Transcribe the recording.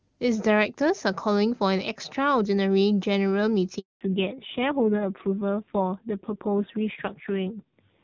its directors are calling for an extraordinary general meeting to get shareholder approval for the proposed restructuring